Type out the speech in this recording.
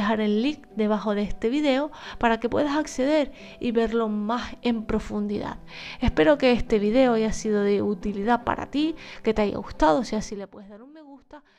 dejar el link debajo de este video para que puedas acceder y verlo más en profundidad. Espero que este video haya sido de utilidad para ti, que te haya gustado. Si así le puedes dar un me gusta,